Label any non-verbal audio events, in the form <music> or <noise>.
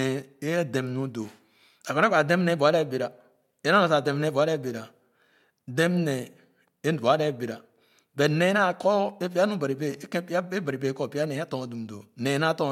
nee ẽ a dem nu doo Ereba daa dem nee bu a lee bera dem nee é bu a lee bera but nee naa kɔ e pya nɔr <noise> e kèn a bani béé kɔ nee a tɔr dum doo nee naa tɔr